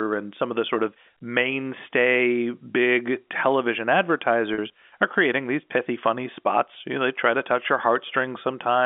and some of the sort of mainstay big television advertisers are creating these pithy, funny spots. You know, they try to touch your heartstrings sometimes.